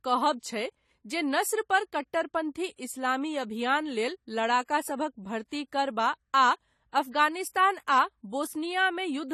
कहब छै जे नस्र पर कट्टरपन्थी इस्लामी अभियान लेल लड़ाकासभक भर्ती करबा आ अफगानिस्तान आ बोस्नियामे युद्ध